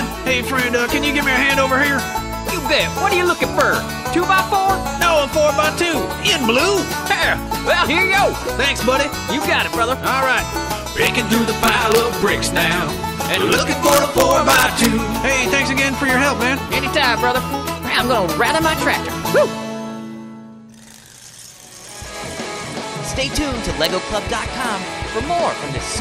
Hey, friend, uh, can you give me a hand over here? You bet. What are you looking for? Two by four? No, a four by two. In blue. Yeah. Well, here you go. Thanks, buddy. You got it, brother. All right. Picking through the pile of bricks now, and looking for the four by two. Hey, thanks again for your help, man. Anytime, brother. I'm gonna rattle my tractor. Woo! Stay tuned to LegoClub.com for more from this super